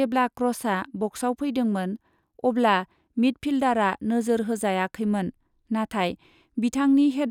जेब्ला क्र'सआ बक्सआव फैदोंमोन, अब्ला मिडफील्डारआ नोजोर होजायाखैमोन, नाथाय बिथांनि